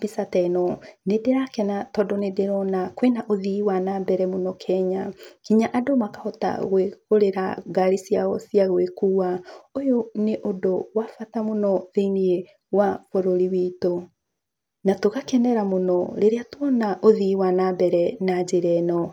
mbica ta ĩno, nĩ ndĩrakena tondũ nĩ ndĩrona kwĩna ũthii wa na mbere mũno Kenya, nginya andũ makahota gwĩgũgĩrĩra ngari ciao cia gwĩkuua. Ũyũ nĩ ũndũ wa bata mũno thĩini wa bũrũri witũ na tũgakenera mũno rĩrĩa tuona ũthii wa na mbere na njĩra ĩno.